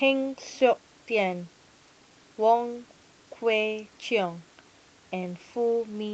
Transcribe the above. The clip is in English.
Heng Siok Tian Wong Kwei Cheong and Foo Mee